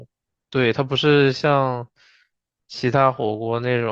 对，它不是像其他火锅那种，